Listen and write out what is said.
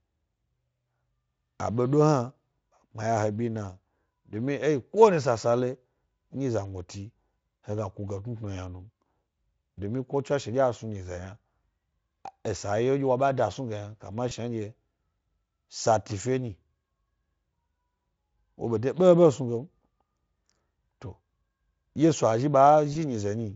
aɓedo hna, ɓa kpmaya e he bina, domi e yi ko wani sasale nɗye zangoti he ga kuge etnutnu yna nu m. domi ko tshwashe ɗye asnu nyize yna, esa a ye’o nɗye wa nɗye wa ɓa nyi, wo ɓe de ɓeɓe snug e m. to, yesu ghi ɓa zhi nyize nyi,